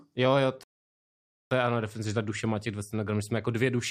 Jo, jo, to je ano, definice, že ta duše má těch 20 gram, My jsme jako dvě duše,